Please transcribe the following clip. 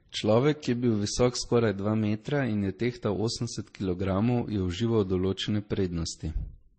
Človek, ki je bil visok skoraj dva metra in je tehtal osemdeset kilogramov, je užival določene prednosti.